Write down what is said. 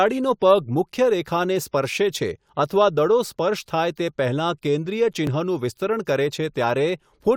ખેલાડીનો પગ મુખ્યરેખાને સ્પર્શે છે અથવા દડો સ્પર્શ થાય તે પહેલાં કેન્દ્રીય ચિહ્નનું વિસ્તરણ કરે છે ત્યારે 'ફૂટ